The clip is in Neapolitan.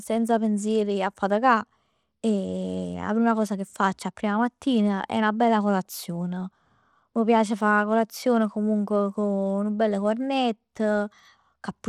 senza pensieri 'e ji a faticà e 'a prima cosa che faccio a prima mattina 'e 'na bella colazion. M' piace 'e fa 'a colazione comunque cu nu bell cornett,